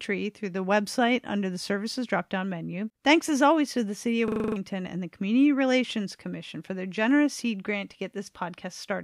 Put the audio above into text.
tree through the website under the services drop down menu. Thanks as always to the City of Worthington and the Community Relations Commission for their generous seed grant to get this podcast started.